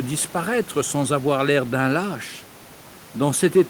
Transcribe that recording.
disparaître sans avoir l'air d'un lâche. Dans cet état